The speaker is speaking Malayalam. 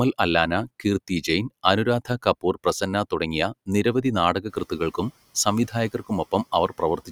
അല്ലാന, കീർത്തി ജെയിൻ, അനുരാധ കപൂർ പ്രസന്ന തുടങ്ങിയ നിരവധി നാടകകൃത്തുക്കൾക്കും സംവിധായകർക്കും ഒപ്പം അവർ പ്രവർത്തിച്ചിട്ടുണ്ട്.